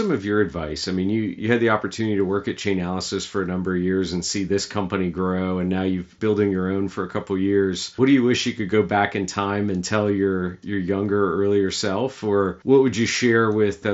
of your advice? I mean, you you had the opportunity to work at Chainalysis for a number of years and see this company grow and now you've building your own for a couple years. What do you wish you could go back in time and tell your your younger earlier self or what would you share with